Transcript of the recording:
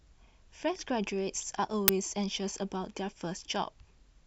fresh graduates are always anxious about their first job